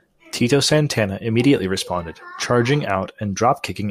Tito Santana immediately responded, charging out and dropkicking